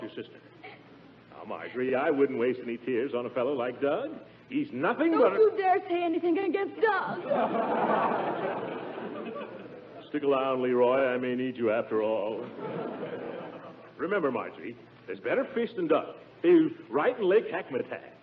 your sister. Now, Marjorie, I wouldn't waste any tears on a fellow like Doug. He's nothing Don't but you dare say anything against Doug. Stick around, Leroy. I may need you after all. Remember, Marjorie, there's better fish than duck. There's right in Lake Hackmatack.